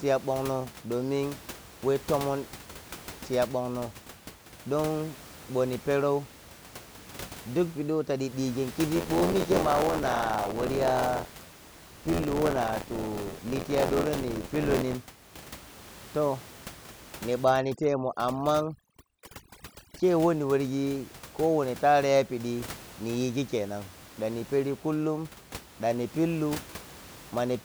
tiya bonnon domin whe tomon tiya bonno don bho niperou duk pidi whe taɗi ɗigin tsibomikeima who na waru ya pellu who ni wattu liy tiya donon nin pilunni toh ni bani temo amma kei weni worgi kowani taran yapidi niyigi kenan ɗanni peri kulum danni pillu anni